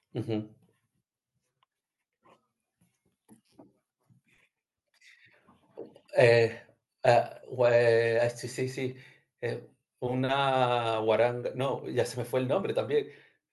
Ujú. Eh, ah, gua- ah, sí, sí, sí. eh, una guaranga. No, ya se me fue el nombre también.